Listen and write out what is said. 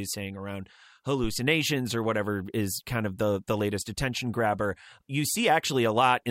is saying around hallucinations or whatever is kind of the the latest attention grabber. You see actually a lot in